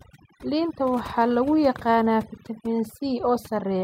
Liinta waxaa lagu yaqaanaa fiitamiin C oo sarreeya.